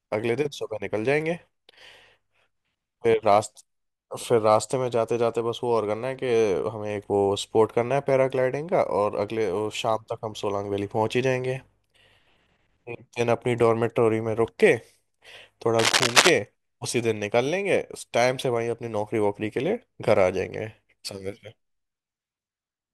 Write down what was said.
अगले दिन सुबह निकल जाएंगे फिर रास्ते फिर रास्ते में जाते जाते बस वो और करना है कि हमें एक वो स्पोर्ट करना है पैराग्लाइडिंग का और अगले वो शाम तक हम सोलांग वैली पहुंच ही जाएंगे एक दिन अपनी डॉर्मेटोरी में रुक के थोड़ा घूम के उसी दिन निकल लेंगे उस टाइम से वहीं अपनी नौकरी वोकरी के लिए घर आ जाएंगे समय से